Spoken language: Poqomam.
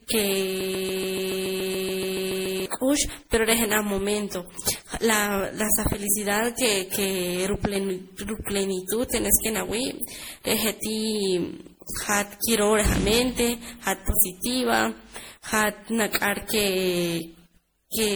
kee ak'ux pero re' jenaj momento la la sa felicidad ke ke ruu' plenitud tenés ke nawii' reh je'tii hat kiroo reh amente hat positiva hat nak'ar kee ke